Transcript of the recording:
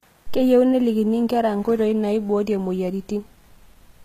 Keyieuninelikini ngerra inkoitoi naiboorie moyiaritin